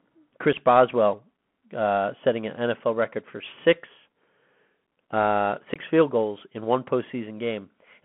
Chris Boswell uh, setting an NFL record for six uh, six field goals in one postseason game,